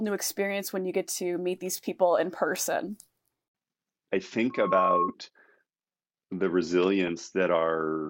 new experience when you get to meet these people in person. I think about the resilience that our